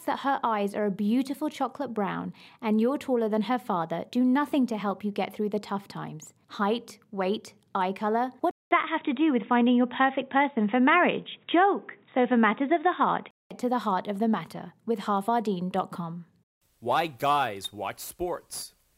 that her eyes are a beautiful chocolate brown and you're taller than her father do nothing to help you get through the tough times. Height, weight, eye color? What does that have to do with finding your perfect person for marriage? Joke! So, for matters of the heart, get to the heart of the matter with halfourdeen.com. Why guys watch sports.